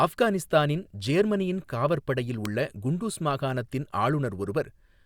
ஆஃப்கானிஸ்தானின் ஜேர்மனியின் காவற்படையில் உள்ள குண்டூஸ் மாகாணத்தின் ஆளுநர் ஒருவர்